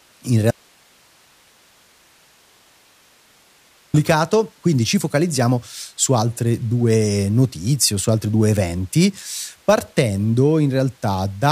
in realtà pubblicato. quindi ci focalizziamo su altre due notizie, su altri due eventi, partendo in realtà